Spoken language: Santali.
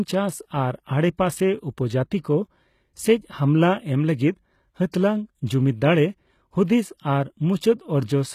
ᱪᱟᱥ ᱟᱨ ᱟᱰᱮᱯᱟᱥᱮ ᱩᱯᱡᱟᱹᱛᱤᱠᱚ ᱥᱮᱪ ᱦᱟᱢᱞᱟ ᱮᱢ ᱞᱟᱹᱜᱤᱫ ᱦᱟᱸᱛᱞᱟᱝ, ᱡᱩᱢᱤᱫ ᱫᱟᱲᱮ ᱦᱩᱫᱤᱥ ᱟᱨ ᱢᱩᱪᱟᱹᱫ ᱚᱨᱡᱚ